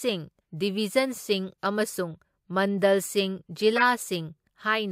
ꯗꯤꯚꯤꯖꯟꯁꯤꯡ ꯑꯃꯁꯨꯡ ꯃꯟꯗꯜꯁꯤꯡ ꯖꯤꯂꯥꯁꯤꯡ ꯍꯥꯏꯅ